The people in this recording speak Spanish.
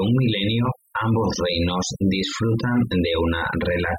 un milenio ambos reinos disfrutan de una relativa